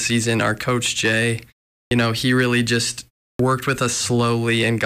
season, our coach Jay, you know, he really just worked with us slowly and